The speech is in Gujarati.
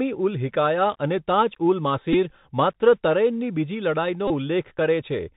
ઉલ હિકાયા અને તાજ ઉલ માસીર માત્ર તરૈનની બીજી લડાઈનો ઉલ્લેખ કરે છે,